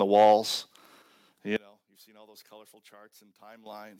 the walls. You know, you've seen all those colorful charts and timelines